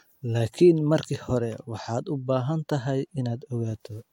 Laakiin marka hore waxaad u baahan tahay inaad ogaato